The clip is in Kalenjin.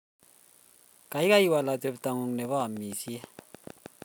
kaikai iwal atebto ng'ung nebo amishet